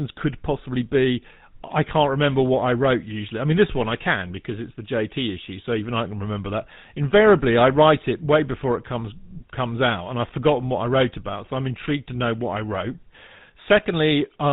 could possibly be I can't remember what I wrote usually. I mean, this one I can because it's the JT issue, so even I can remember that. Invariably, I write it way before it comes comes out, and I've forgotten what I wrote about, so I'm intrigued to know what I wrote. Secondly,